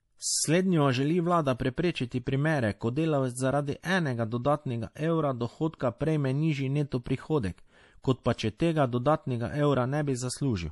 S slednjo želi vlada preprečiti primere, ko delavec zaradi enega dodatnega evra dohodka prejme nižji neto prihodek, kot pa če tega dodatnega evra ne bi zaslužil.